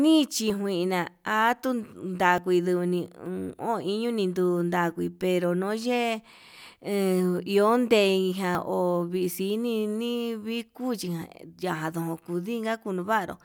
anichikuina atuu dakuiduni uun o'on iño ni nuu ndagui, pero noi yee iniun teinjan uxinii ninviko ian ña kudinka kuno'o vanruu